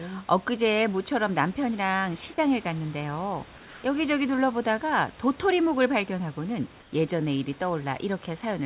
엊그제 모처럼 남편이랑 시장을 갔는데요. 여기저기 둘러보다가 도토리묵을 발견하고는 예전의 일이 떠올라 이렇게 사연을